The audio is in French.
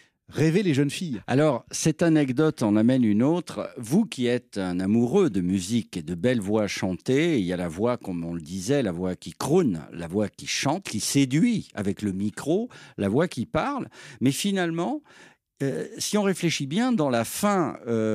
rêver les jeunes filles. Alors, cette anecdote en amène une autre. Vous qui êtes un amoureux de musique et de belles voix chantées, il y a la voix, comme on le disait, la voix qui crône, la voix qui chante, qui séduit avec le micro, la voix qui parle. Mais finalement, euh, si on réfléchit bien, dans la fin euh,